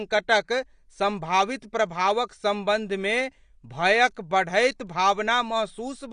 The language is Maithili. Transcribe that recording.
सङ्कटक सम्भावित प्रभावक सम्बन्धमे भयक बढ़ैत भावना महसूस